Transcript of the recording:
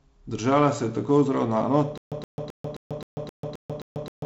Držala se je tako vzravnano,